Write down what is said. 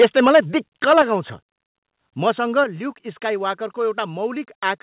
यसले मलाई दिक्क लगाउँछ। मसँग ल्युक स्काइवाल्करको एउटा मौलिक